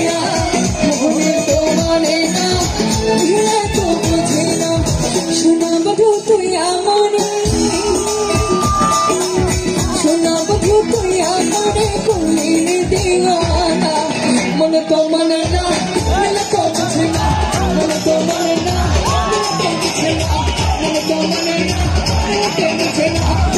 সোনা বধু তুই আমারে কুলির দিওয়ানা মনে তোমার